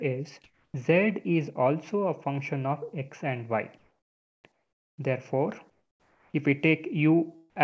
is z is also a function of x and y. Therefore, if we take u